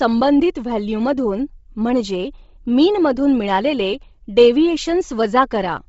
संबंधित व्हॅल्यू मधून म्हणजॆ मीनमधून मिळालेले डेव्हिएशन्स वजा करा.